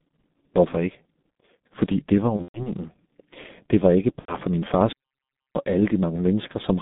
Hvorfor ikke? Fordi det var jo meningen. Det var ikke bare for min fars for alle de mange mennesker, som